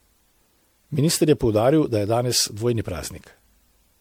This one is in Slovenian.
Minister je poudaril, da je danes dvojni praznik.